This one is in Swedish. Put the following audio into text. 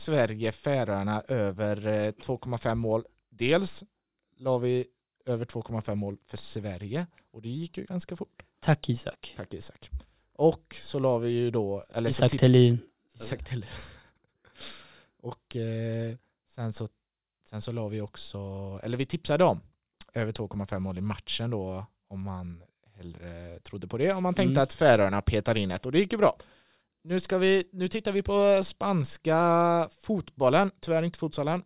Sverige, Färöarna över 2,5 eh, mål. Dels la vi över 2,5 mål för Sverige och det gick ju ganska fort. Tack Isak. Tack Isak. Och så la vi ju då... Eller Isak Tellin. Isak Tellin. Och eh, sen, så, sen så la vi också, eller vi tipsade om över 2,5 mål i matchen då om man hellre trodde på det. Om man tänkte mm. att Färöarna petar in ett och det gick ju bra. Nu, ska vi, nu tittar vi på spanska fotbollen, tyvärr inte futsalen.